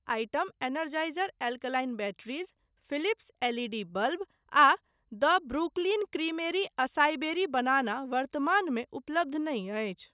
Item Energizer alkaline batteries, Philips L E D bulb आ the Brooklyn Creamery acai berry banana वर्तमानमे उपलब्ध नहि अछि।